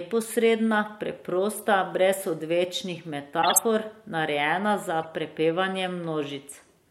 neposredna, preprosta, brez odvečnih metafor, narejena za prepevanje množic.